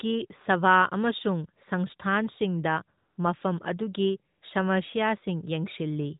ꯑꯗꯨꯒꯤ ꯁꯚꯥ ꯑꯃꯁꯨꯡ ꯁꯪꯁꯊꯥꯟꯁꯤꯡꯅ ꯃꯐꯝ ꯑꯗꯨꯒꯤ ꯁꯃꯁ꯭ꯌꯥꯁꯤꯡ ꯌꯦꯡꯁꯤꯟꯂꯤ꯫